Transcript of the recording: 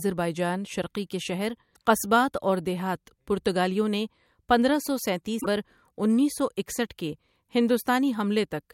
Azerbaijan شرقی کے شہر، قصبات اور دیہات پرتگالیوں نے پندہ سو سینتیس دسمبر اُنیس سو اکستھ کے ہندوستانی حملے تک